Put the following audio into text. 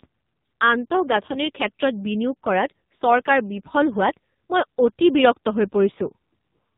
আন্তঃগাঁথনিৰ ক্ষেত্ৰত বিনিয়োগ কৰাত চৰকাৰ বিফল হোৱাত মই অতি বিৰক্ত হৈ পৰিছোঁ।